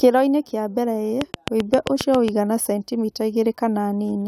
Gĩkĩro-inĩ kĩa mbere A, wimbe ũcio ũigana centimita igĩrĩ kana nini.